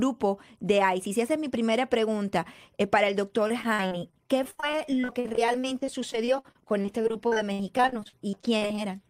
grupo de ISIS. Y esa es mi primera pregunta para el doctor Heine. ¿Qué fue lo que realmente sucedió con este grupo de mexicanos y quiénes eran?